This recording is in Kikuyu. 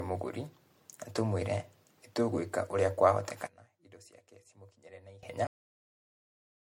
mũgũri, na tũmwĩre nĩtũgũĩka ũrĩa kwahotekana indo ciake cimũkinyĩre naihenya.